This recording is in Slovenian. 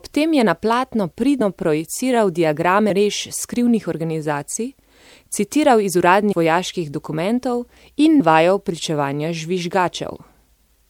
Ob tem je na platno pridno projiciral diagrame mrež skrivnih organizacij, citiral iz uradnih vojaških dokumentov in navajal pričevanja žvižgačev.